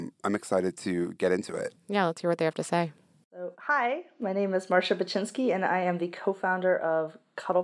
I'm excited to get into it. Yeah. Let's hear what they have to say. So, hi, my name is Marcia Baczynski, and I am the co founder of Cuddle